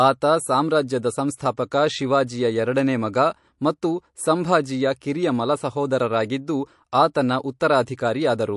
ಆತ ಸಾಮ್ರಾಜ್ಯದ ಸಂಸ್ಥಾಪಕ ಶಿವಾಜಿಯ ಎರಡನೇ ಮಗ, ಮತ್ತು ಸಂಭಾಜಿಯ ಕಿರಿಯ ಮಲಸಹೋದರರಾಗಿದ್ದು, ಆತನ ಉತ್ತರಾಧಿಕಾರಿಯಾದರು.